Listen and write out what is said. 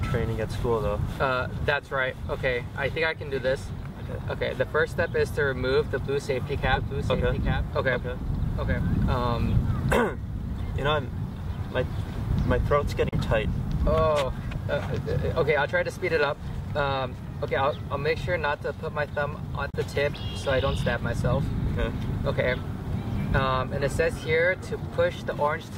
training at school though. Uh, that's right. Okay, I think I can do this. Okay. Okay, the first step is to remove the blue safety cap. Okay. Okay. Um, you know, I'm, my, my throat's getting tight. Oh, uh, uh, okay, I'll try to speed it up. Um, okay, I'll, I'll make sure not to put my thumb at the tip so I don't stab myself. Okay. Okay. Um, and it says here to push the orange